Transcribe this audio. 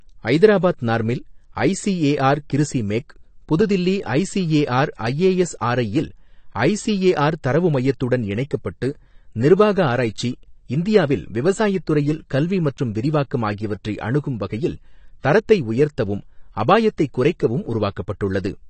ஐதராபாத் நார்மில், ஐசிஏஆர் கிருசி மேக், புதுதில்லி ICAR IASRI யில் ஐசிஏஆர் தரவு மையத்துடன் இணைக்கப்பட்டு, நிர்வாக ஆராய்ச்சி, இந்தியாவில் விவசாயத்துறையில் கல்வி மற்றும் விரிவாக்கம் ஆகியவற்றை அணுகும் வகையில், தரத்தை உயர்த்தவும், அபாயத்தை குறைக்கவும் உருவாக்கப்பட்டுள்ளது.